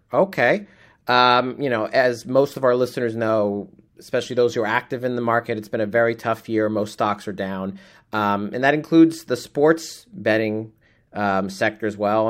Okay, um, you know, as most of our listeners know, especially those who are active in the market, it's been a very tough year. Most stocks are down, um, and that includes the sports betting um, sector as well